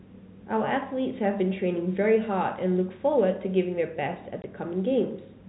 our athletes have been training very hard and look forward to giving their best at the coming games